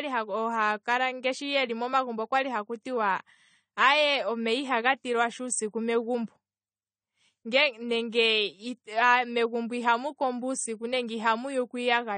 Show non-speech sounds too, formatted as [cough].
haya kala ngaashi yeli megumbo okwali yena, aye omeya ihaga tilwashi uusiku megumbo, nenge [hesitation] aantu ihaya kombo uusiku nenge ya yuke iiyagaya